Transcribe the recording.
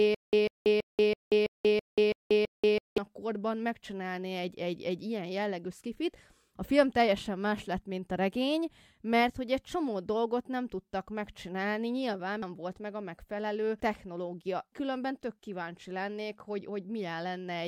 és a korban megcsinálni egy, egy, egy ilyen jellegű skifit, a film teljesen más lett, mint a regény, mert hogy egy csomó dolgot nem tudtak megcsinálni, nyilván, nem volt meg a megfelelő technológia. Különben tök kíváncsi lennék, hogy, hogy milyen lenne egy,